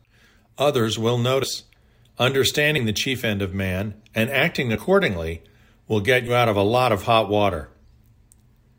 others will notice. Understanding the chief end of man and acting accordingly will get you out of a lot of hot water.